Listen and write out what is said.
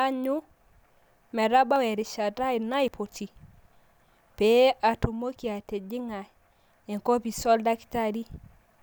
naanyu metabau erishata ai naipoti pee atumoki atijing`a enkopis oldakitari.